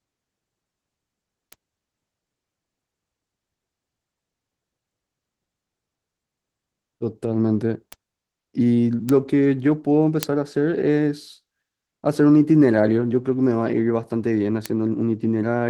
Totalmente. Y lo que yo puedo empezar a hacer es hacer un itinerario. Yo creo que me va a ir bastante bien haciendo un itinerario,